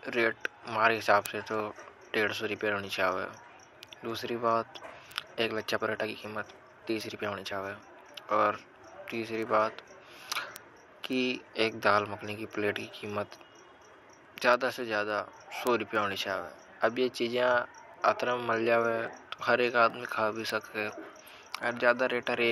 रेट मारी असाब से तो एक सौ पचास। होनी छावे दूसरी बात एक लच्छा परांठा की कीमत तीस रिपया होनी। चावे तीसरी बात एक दाल मखनी की प्लेट की कीमत ज्यादा से ज्यादा सौ रिपया होनी छाव अब ये चीजा अतरा में मल जावे तो हर एक आदमी खा भी सके आर ज्याद रेट